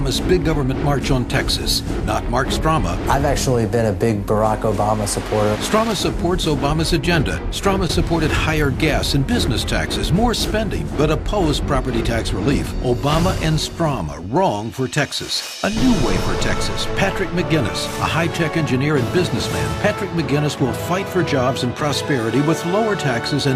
big government march on Texas? Not Mark Strama. I've actually been a big Barack Obama supporter. Strama supports Obama's agenda. Strama supported higher gas and business taxes, more spending, but opposed property tax relief. Obama and Strama wrong for Texas. A new way for Texas. Patrick McGuinness, a high-tech engineer and businessman, Patrick McGuinness will fight for jobs and prosperity with lower taxes and